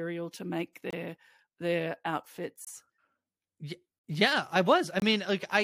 to make their their outfits? Yeah, yeah, I was. I mean, like I